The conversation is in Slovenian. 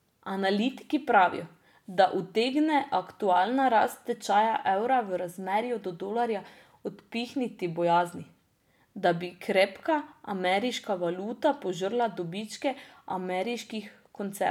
Analitiki pravijo, da utegne aktualna rast tečaja evra v razmerju do dolarja odpihniti bojazni, da bi krepka ameriška valuta požrla dobičke ameriških koncernov.